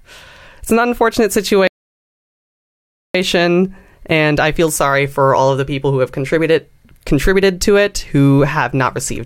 it's an unfortunate situation, and I feel sorry for all of the people who have contributed contributed to it who have not received